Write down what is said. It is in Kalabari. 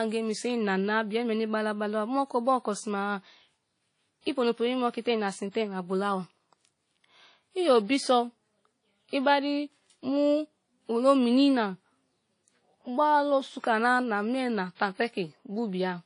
alanga ȅmi so i ana bia i meni bala bala ba moku bari oko sime a i pono pono ye me oki te ina sin te inagbola ba. I obi so, i bari mu olominina b'ralala osuka na namie na tan te ke bu bia,